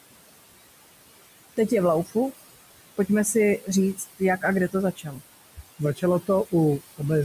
Teď je v laufu. Pojďme si říct, jak a kde to začalo. Začalo to u obezní